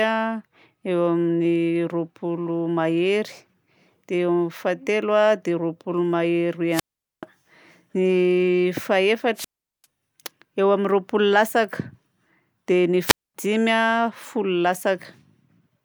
a, eo amin'ny roapolo mahery. Dia eo amin'ny fahatelo a dia roapolo mahery Dia fahefatra eo amin'ny roapolo latsaka. Dia ny fahadimy a folo latsaka.